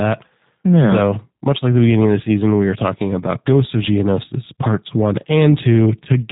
that. Yeah. So much like the beginning of the season, we are talking about Ghosts of Geonosis parts one and two